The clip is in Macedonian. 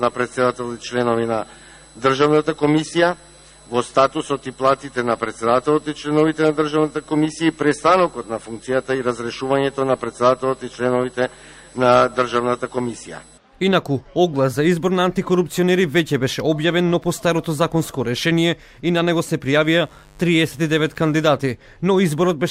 на председател и членови на државната комисија во статусот и платите на председателот и членовите на Државната комисија и престанокот на функцијата и разрешувањето на председателот и членовите на Државната комисија. Инаку, оглас за избор на антикорупционери веќе беше објавен, но по старото законско решение и на него се пријавија 39 кандидати, но изборот беше